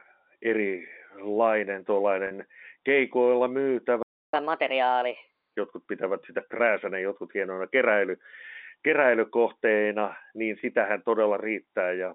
erilainen tuollainen keikoilla myytävä materiaali, jotkut pitävät sitä krääsänä, jotkut hienoina keräily keräilykohteena niin sitähän todella riittää. Ja